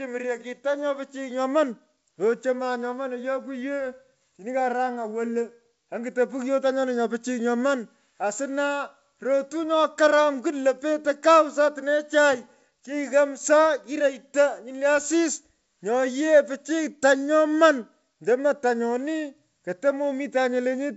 chemuryo ki tany nyo. pichiy nyoman. Kyochoman nyoman ayokwuye otini karang’an wo lo. onyuton pighyo tanyoni nyo pichiy nyoman. Asna. rotuy nyo karam nyut lo petei kau satnechai. kighamsaa. kiroyto nyini le asis. Yee pichiy tany nyoman. Ndomo tunyoni. koto momitanye lenyete.